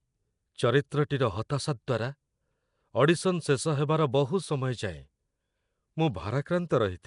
ଚରିତ୍ରଟିର ହତାଶା ଦ୍ଵାରା, ଅଡିସନ୍ ଶେଷ ହେବାର ବହୁ ସମୟ ଯାଏଁ, ମୁଁ ଭାରାକ୍ରାନ୍ତ ରହିଥିଲି।